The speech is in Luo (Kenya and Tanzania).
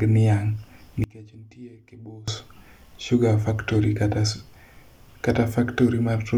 niang' nikech nitie Kibos Sugar Factory kata faktori mar